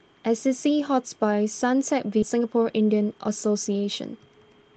Assisi Hospice Sunset View Singapore Indian Association